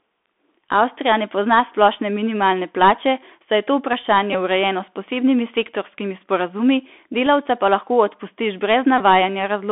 Avstrija ne pozna splošne minimalne plače, saj je to vprašanje urejeno s posebnimi sektorskimi sporazumi, delavca pa lahko odpustiš brez navajanja